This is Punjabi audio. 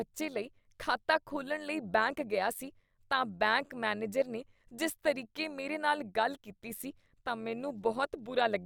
ਬੱਚੇ ਲਈ ਖਾਤਾ ਖੋਲ੍ਹਣ ਲਈ ਬੈਂਕ ਗਿਆ ਸੀ ਤਾਂ ਬੈਂਕ ਮੈਨੇਜਰ ਨੇ ਜਿਸ ਤਰੀਕੇ ਮੇਰੇ ਨਾਲ ਗੱਲ ਕੀਤੀ ਸੀ ਤਾਂ ਮੈਨੂੰ ਬਹੁਤ ਬੁਰਾ ਲੱਗਿਆ।